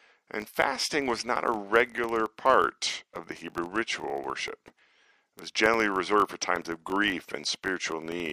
And fasting was not a regular part of the Hebrew ritual worship. It was generally reserved for times of grief and spiritual need.